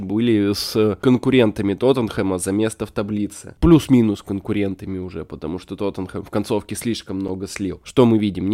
были с конкурентами Тоттенхэма за место в таблице. Плюс-минус конкурентами уже, потому что Тоттенхэм в концовке слишком много слил. Что мы видим?